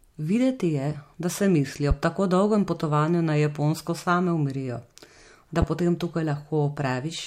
Videti je, da se misli ob tako dolgem potovanju na Japonsko same umirijo, da potem tukaj lahko opraviš,